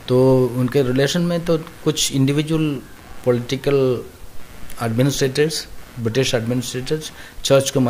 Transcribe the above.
तो उनके रिलेशन में तो कुछ individual political administrators British administrators church को